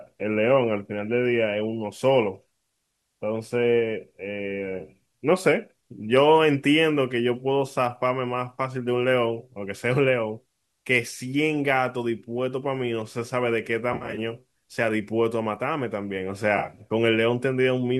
el león al final del día es uno solo, entonces, eh, no sé, yo entiendo que yo puedo zafarme más fácil de un león, aunque sea un león, que 100 gatos dispuestos para mí, no se sabe de qué tamaño, sea dispuesto a matarme también. O sea, con el león tendría un